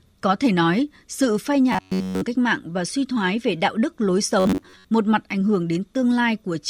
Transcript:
có thể nói, sự phai nhạt lý tưởng cách mạng và suy thoái về đạo đức lối sống một mặt ảnh hưởng đến tương lai của